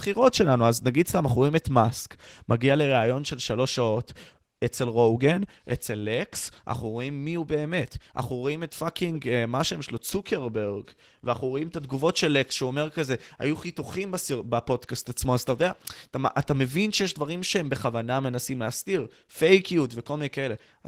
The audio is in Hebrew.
הבחירות שלנו. אז נגיד סתם, אנחנו רואים את מאסק, מגיע לראיון של שלוש שעות, אצל רוגן, אצל לקס, אנחנו רואים מי הוא באמת. אנחנו רואים את פאקינג, uh, מה שם שלו, צוקרברג, ואנחנו רואים את התגובות של לקס, שהוא אומר כזה, היו חיתוכים בסיר, בפודקאסט עצמו, אז אתה יודע, אתה, אתה מבין שיש דברים שהם בכוונה מנסים להסתיר, פייקיות וכל מיני כאלה. אז